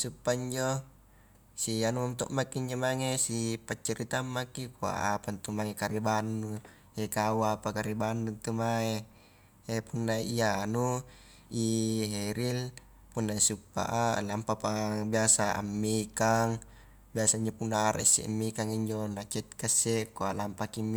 siuppa injo sianuang to maki injo mage si paccaritang maki, kua apa ntu mange karebannu, kau apa karebannu ntu mae punna i anu i heril punna siuppa a lampapa biasa a mekang, biasa injo punna a rai isse mikang injo na cettka isse kua lampaki